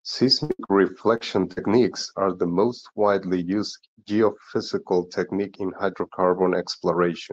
Seismic reflection techniques are the most widely used geophysical technique in hydrocarbon exploration.